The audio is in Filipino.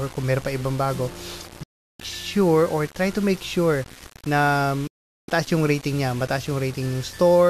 kung meron pa ibang bago, make sure or try to make sure na mataas yung rating niya, mataas yung rating ng store,